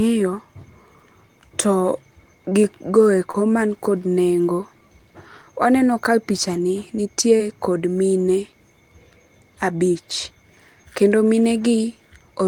ang'iyo to gigo eko man kod nengo, waneno ka picha ni nitie kod mine abich. Kendo mine gi